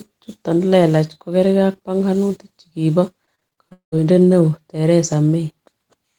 chuton lelach ko gergee ak panganutik chekibo kandoindet neeo Theresa May